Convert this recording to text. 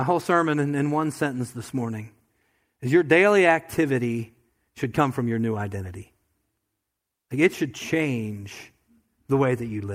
My whole sermon in, in one sentence this morning is your daily activity should come from your new identity. Like it should change the way that you